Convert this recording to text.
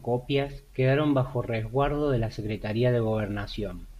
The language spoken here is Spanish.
copias quedaron bajo resguardo de la Secretaría de Gobernación.